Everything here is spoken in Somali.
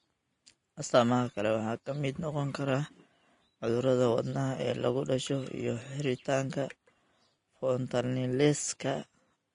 Astaamaha kale waxaa ka mid noqon kara cudurrada wadnaha ee lagu dhasho iyo xiritaanka fontanelleska